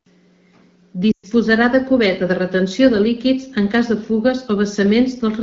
Disposarà de cubeta de retenció de líquids en cas de fugues o vessaments dels